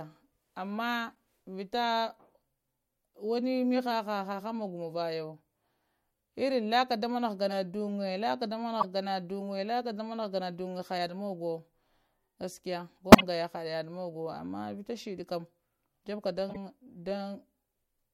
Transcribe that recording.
ama vita wani mihaha hahang mogo muwayawo irin lakka da mana hagha na dunge laɗɗa da mana haghana dunge laɗɗa ba mama ghaghana dungo hayada muguwo gaskiya gungaya hayaɗɗa mugowo ama vita shiɗɗi kam jeɓɓ ka dan